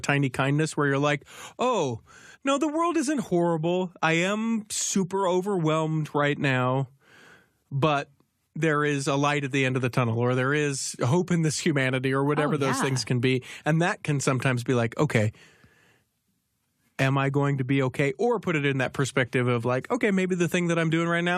tiny kindness, where you're like, oh, no, the world isn't horrible. I am super overwhelmed right now, but there is a light at the end of the tunnel or there is hope in this humanity or whatever oh, yeah. those things can be. And that can sometimes be like, okay, am I going to be okay? Or put it in that perspective of like, okay, maybe the thing that I'm doing right now